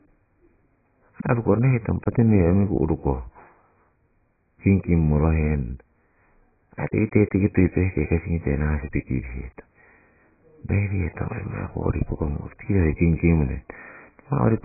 aii urukoh nohihetong poti noi omiku urukoh kingking morohenana. Aii tikite tiki tui pehke kesingite nasipiki tuhetong, nohirihetong aii nommai ong poori' pokong, tiki hoi kingking monoihetong, nommai owori